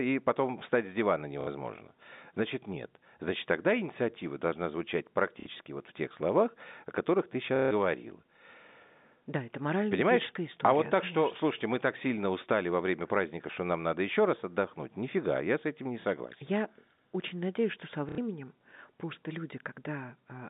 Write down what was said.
и потом встать с дивана невозможно. Значит, нет. Значит, тогда инициатива должна звучать практически вот в тех словах, о которых ты сейчас говорил Да, это морально Понимаешь? А история. А вот так, что, слушайте, мы так сильно устали во время праздника, что нам надо еще раз отдохнуть. Нифига, я с этим не согласен. Я очень надеюсь, что со временем просто люди, когда э,